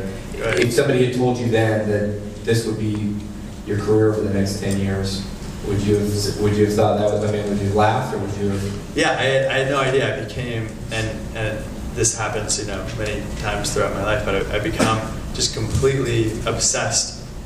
right. if somebody had told you then that this would be your career for the next ten years, would you have, would you have thought that was? I mean, would you have laughed or would you? Have... Yeah, I had, I had no idea. I became and and this happens, you know, many times throughout my life, but I, I become just completely obsessed